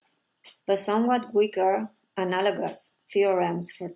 The somewhat weaker analogous theorems for